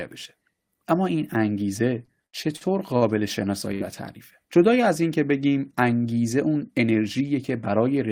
بشه اما این انگیزه چطور قابل شناسایی و تعریفه جدای از اینکه بگیم انگیزه اون انرژیه که برای